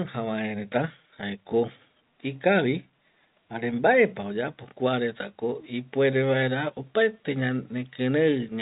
reta jaeko ikavi jare mbaepa oyeapo kua retako ipuere vaera opaete kia ikirei